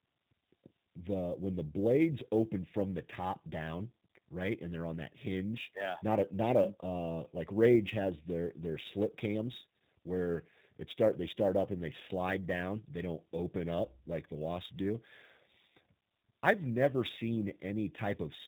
the when the blades open from the top down, right, and they're on that hinge. Yeah. Not a not a uh, like Rage has their their slip cams where it start they start up and they slide down. They don't open up like the wasps do. I've never seen any type of